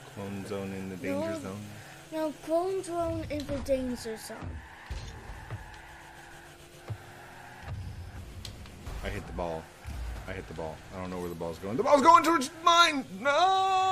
Clone Zone in the Danger no, Zone. No, Clone Zone in the Danger Zone. I hit the ball. I hit the ball. I don't know where the ball's going. The ball's going towards mine. No.